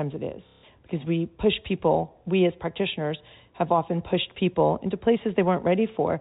it is because we push people, we as practitioners have often pushed people into places they weren't ready for